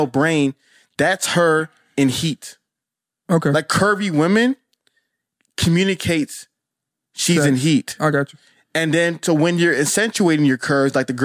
brain, that's her in heat. Okay. Like curvy women communicates she's in heat. I got you. And then so when you're accentuating your curves, like the